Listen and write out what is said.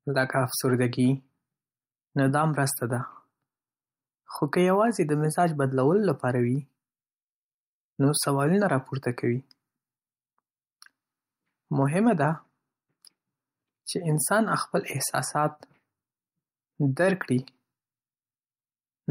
لکه افسرده‌ګي، نو دا مرسته ده. خو که یوازې د مزاج بدلولو لپاره وي، نو سوالونه راپورته کوي. مهمه ده چې انسان خپل احساسات درک کړي،